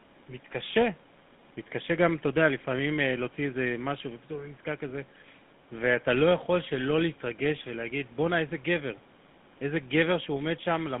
מתקשה, מתקשה גם, אתה יודע, לפעמים uh, להוציא איזה משהו, ופתאום נתקע כזה, ואתה לא יכול שלא להתרגש ולהגיד, בואנה, איזה גבר. איזה גבר שהוא עומד שם